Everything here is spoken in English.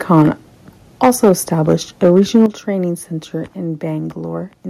Accion also established a regional training center in Bangalore,